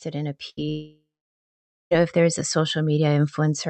in a piece know, if there's a social media influencer